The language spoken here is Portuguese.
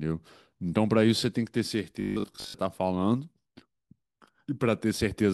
Então, para isso, você tem que ter certeza do que você está falando, e para ter certeza